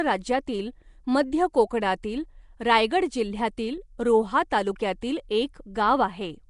राज्यातील मध्य कोकणातील रायगड जिल्ह्यातील रोहा तालुक्यातील एक गाव आहे.